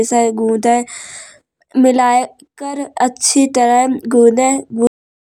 इसै गूंदाय। मिलाय कर अच्छी तरह गूंदाय।